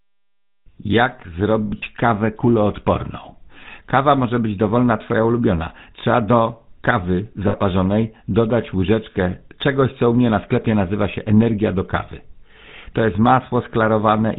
Jak zrobić kawę kuloodporną? Kawa może być dowolna Twoja ulubiona. Trzeba do kawy zaparzonej dodać łyżeczkę czegoś, co u mnie na sklepie nazywa się energia do kawy. To jest masło sklarowane